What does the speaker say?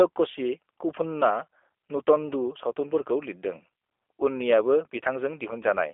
पिदक्कोझी कुभुन्ना नुटन्डु सावथुनफोरखौ लिरदों, उननियाबो बिथांजों दिहुनजानाय।"